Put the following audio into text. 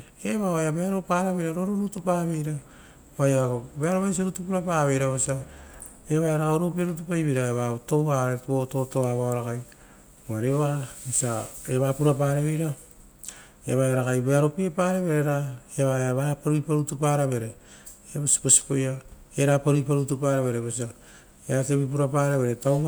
eva saia vearo paravera roru rutu paveira oaia vearova isi rutu purapavera vosia eva ia ragai oruopie rutu paivera evaia tota vao ragai. Uva re vosia eva purapareveira ra evaia ragai vearo pie rutu paivere eva ia rapa rui parituparavere evosiposipo rutu ia erapa ruipa paravere vosia eakevi puraparevere. Vana